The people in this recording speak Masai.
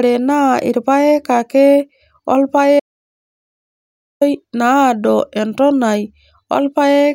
naa irpaek ake o rpayek naado entonai o rpayek